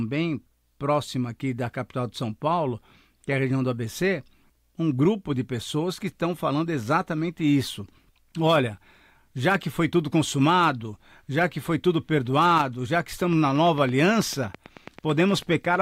bem próxima aqui da capital de São Paulo, que é a região do ABC, um grupo de pessoas que estão falando exatamente isso. Olha, já que foi tudo consumado, já que foi tudo perdoado, já que estamos na nova aliança, podemos pecar